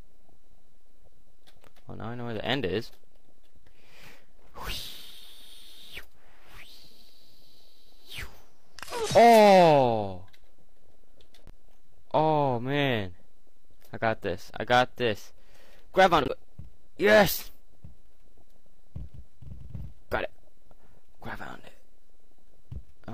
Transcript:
Well, now I know where the end is. Oh! Oh, man. I got this. I got this. Grab onto it. Yes! Got it. I found it.